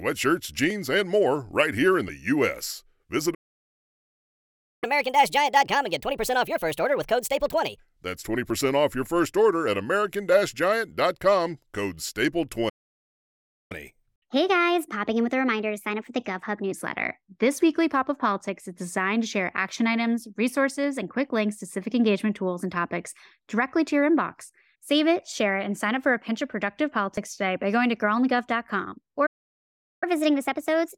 sweatshirts, jeans, and more right here in the U.S. Visit American-Giant.com and get 20% off your first order with code STAPLE20. That's 20% off your first order at American-Giant.com, code STAPLE20. Hey guys, popping in with a reminder to sign up for the GovHub newsletter. This weekly Pop of Politics is designed to share action items, resources, and quick links to civic engagement tools and topics directly to your inbox. Save it, share it, and sign up for a pinch of productive politics today by going to girlonthegov.com or visiting this episode's